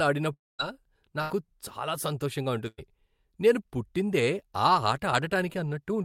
ఆడినప్పుడల్లా నాకు చాలా సంతోషంగా ఉంటుంది. నేను పుట్టిందే ఆ ఆట ఆడడానికి అన్నట్టు